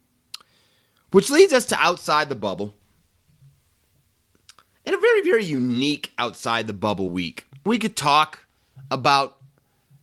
which leads us to outside the bubble in a very, very unique outside the bubble week. We could talk about